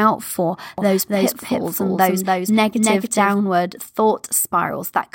out for those pitfalls and those negative downward thought spirals that